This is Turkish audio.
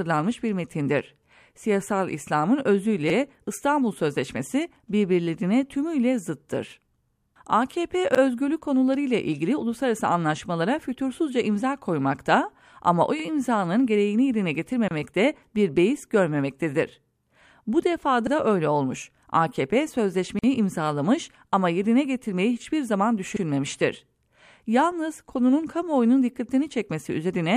hazırlanmış bir metindir siyasal İslam'ın özüyle İstanbul Sözleşmesi birbirlerine tümüyle zıttır. AKP özgürlük konularıyla ilgili uluslararası anlaşmalara fütursuzca imza koymakta ama o imzanın gereğini yerine getirmemekte bir beis görmemektedir. Bu defa da öyle olmuş. AKP sözleşmeyi imzalamış ama yerine getirmeyi hiçbir zaman düşünmemiştir. Yalnız konunun kamuoyunun dikkatini çekmesi üzerine